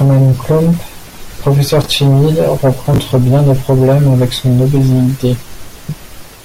Sherman Klump, professeur timide, rencontre bien des problèmes avec son obésité.